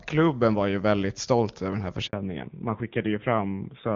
klubben var ju väldigt stolt över den här försäljningen. Man skickade ju fram